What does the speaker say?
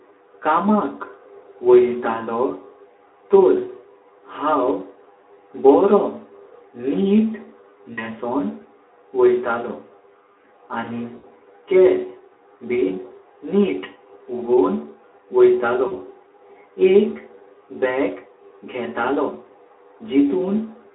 कामाक वयतलो तोर हाव बरो नित नेसों वयतलो। आनी केस बिन नित उगों वयतलो। एक बाग घेतलो जितूं